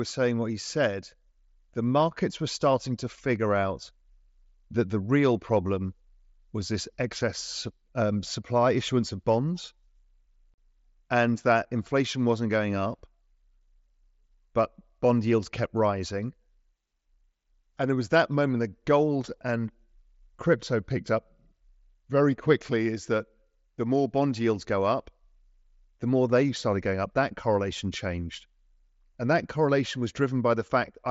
was saying what he said, the markets were starting to figure out that the real problem was this excess um, supply issuance of bonds and that inflation wasn't going up, but bond yields kept rising. And it was that moment that gold and crypto picked up very quickly is that the more bond yields go up, the more they started going up. That correlation changed. And that correlation was driven by the fact,